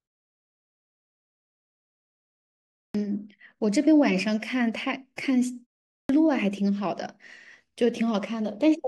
嗯，我这边晚上看太看日落还挺好的，就挺好看的。但是